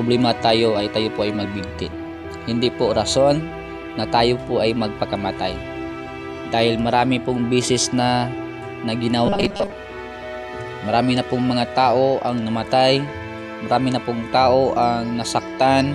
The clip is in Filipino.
problema tayo ay tayo po ay magbigti. Hindi po rason na tayo po ay magpakamatay. Dahil marami pong bisis na, naginawa ito. Marami na pong mga tao ang namatay, marami na pong tao ang nasaktan